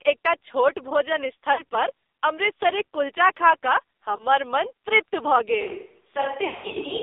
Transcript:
एकटा छोट भोजन स्थल पर अमृतसरी कुल्चा खा कऽ हमर मन तृप्त भऽ गेल। सत्ते ई नीक